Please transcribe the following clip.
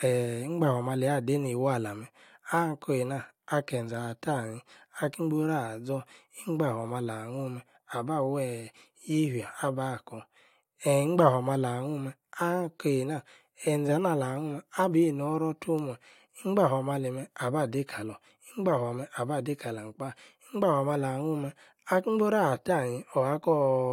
eeeh ngbafu-ameh aleyi-ay-dei-ni-walah-meh. anhia-kor eina. ke-enȝe-ator-anyi. aki-ingboru-aȝor. ngbafue ameh-ala-hnun-meh. aba-weeeh. yefia. aba-kor. eeh ngbafwe-ameh ala-hnun-meh. ahnía-kor-eina. enȝe-anah ala-nhun-meh. abi-nor-ror too-much. ngbƌfwe ameh-alimeh. aba-dei-kalor. ngbafwe-ameh aba-dei kalam-kpah. ngbafwe-ameh-ala hnun-meh. aki-ingbo-ru atanyi or. okooor.